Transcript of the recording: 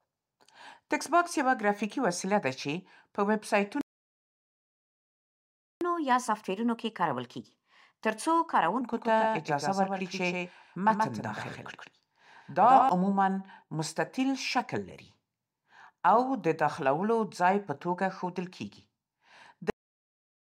تکست‌باکس یوه ګرافیکي وسیله ده چې په ویب‌سایټونو یا سافټویرونو کې کارول کیږي، ترڅو کاروونکو ته اجازه ورکړي چې متن داخل کړي. دا عموماً مستطیل شکل لرياو د داخلولو ځای په توګه ښودل کیږي.